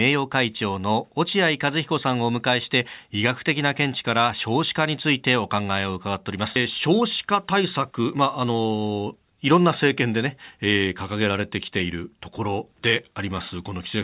名誉会長の落合和彦さんをお迎えして医学的な見地から少子化についてお考えを伺っております、ー、少子化対策、まああのいろんな政権でね、えー、掲げられてきているところであります。この岸田